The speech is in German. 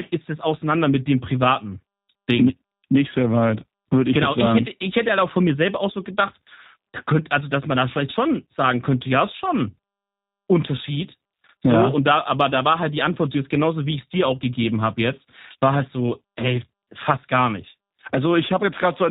ist es auseinander mit dem privaten Ding? N nicht sehr weit, würde ich genau, sagen. Genau, ich hätte, ich hätte halt auch von mir selber auch so gedacht, da könnte, also dass man da vielleicht schon sagen könnte, ja, ist schon Unterschied. So, ja. und da, aber da war halt die Antwort jetzt genauso, wie ich es dir auch gegeben habe jetzt, war halt so, ey, fast gar nicht. Also ich habe jetzt gerade so an